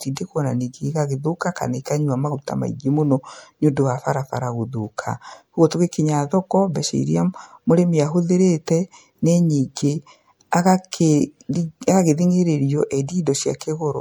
gũtindĩkwo na ningĩ igagĩthũka kana ikanyua maguta maingĩ mũno nĩ ũndũ wa barabara gũthũka. Ũguo tũgĩkinya thoko, mbeca irĩa mũrĩmi ahũthĩrĩte, nĩ nyingĩ. Agagĩthing'ĩrĩrio endi indo ciake goro.